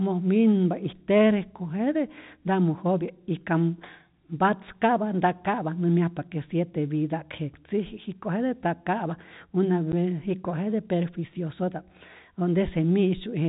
jamoj minpa y terco jete, nta mojopya y kam mpatzka'pa nta ka'pa, nämyajpa que siete vida'k je tziji, jiko' jete nta ka'pa, una jiko' jete perjuiciosota'p, onte es je mi'syu y